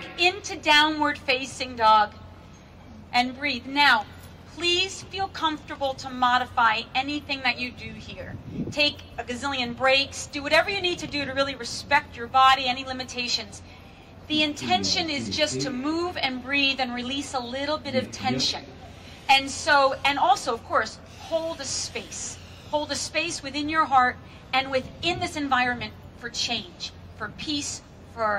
into downward facing dog. And breathe. Now, please feel comfortable to modify anything that you do here. Take a gazillion breaks, do whatever you need to do to really respect your body, any limitations. The intention is just to move and breathe and release a little bit of tension. And so, and also, of course, hold a space. Hold a space within your heart and within this environment for change, for peace, for